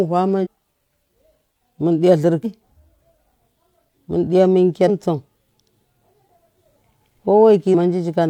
va manja mun diya hirik mun diya mun kiya muntsau duma jiji kana